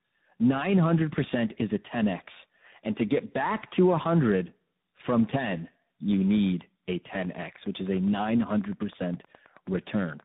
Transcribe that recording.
900% is a 10x. And to get back to 100 from 10, you need a 10x, which is a 900% return.